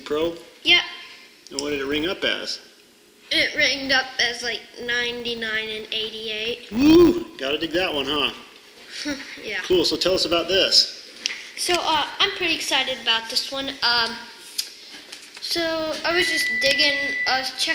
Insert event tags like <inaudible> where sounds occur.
Pro? Yep. And what did it ring up as? It rang up as like 99 and 88. Woo! Gotta dig that one, huh? <laughs> yeah. Cool. So tell us about this. So uh, I'm pretty excited about this one. Um, so I was just digging, I was checking